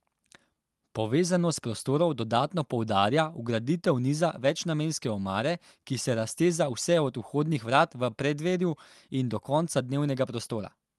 Povezanost prostorov dodatno poudarja vgraditev niza večnamenske omare, ki se razteza vse od vhodnih vrat v preddverju in do konca dnevnega prostora.